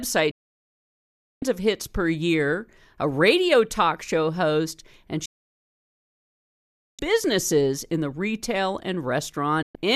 websites of hits per year, a radio talk show host, and businesses in the retail and restaurant